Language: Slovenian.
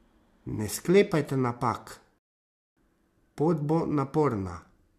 Ne sklepajte napak, pot bo naporna.